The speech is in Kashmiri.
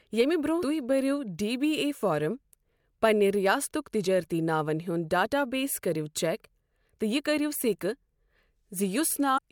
یٚیمہِ بر٘ونہہ تُہے بٔرِو ڈی بی اے فارم ،پننہِ رِیاستٗك تِجارتی ناون ہّند ڈاٹا بیس كریو چك تہٕ یہٕ كرِیو سیكہٕ زِ یٗس ناو